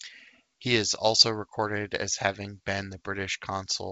He is also recorded as having been the British consul